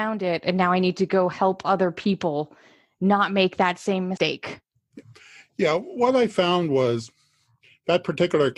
found it and now I need to go help other people not make that same mistake. Yeah, what I found was that particular